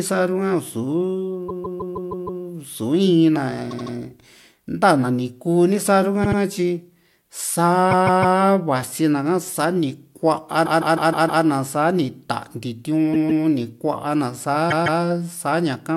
saru ha i´su ni su in na ntana ni kuu ni sa´ru ha tyi sa´a vasi na ha sa´a ni kua´na sani tante tiun kua´na sa sa ñaka